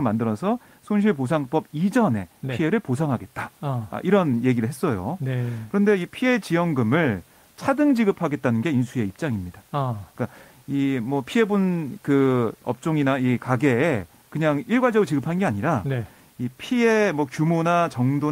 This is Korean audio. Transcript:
만들어서 손실보상법 이전에 네. 피해를 보상하겠다. 어. 아. 이런 얘기를 했어요. 네. 그런데 이 피해 지원금을 차등 지급하겠다는 게 인수의 입장입니다. 아. 그러니까 이뭐 피해 본그 업종이나 이 가게에 그냥 일괄적으로 지급한 게 아니라 네. 이 피해 뭐 규모나 정도나